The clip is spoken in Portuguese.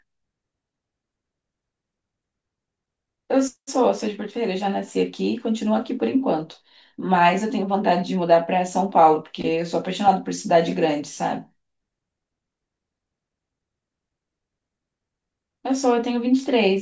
Eu sou, sou de Porto Ferreira, já nasci aqui e continuo aqui por enquanto. Mas eu tenho vontade de mudar para São Paulo, porque eu sou apaixonada por cidade grande, sabe? Eu sou, eu tenho 23,